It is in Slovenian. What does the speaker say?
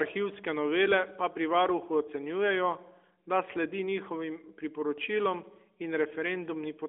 arhivske novele pa pri varuhu ocenjujejo, da sledi njihovim priporočilom in referendum ni